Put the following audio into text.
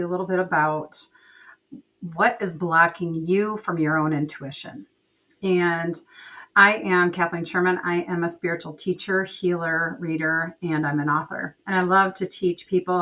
you a little bit about what is blocking you from your own intuition. And I am Kathleen Sherman. I am a spiritual teacher, healer, reader, and I'm an author. And I love to teach people